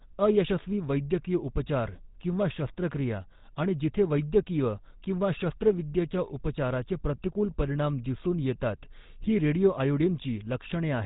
अयशस्वी वैद्यकीय उपचार किंवा शस्त्रक्रिया आणि जिथे वैद्यकीय किंवा शस्त्रविद्येच्या उपचाराचे प्रतिकूल परिणाम दिसून येतात, ही रेडिओ आयोडीनची लक्षणे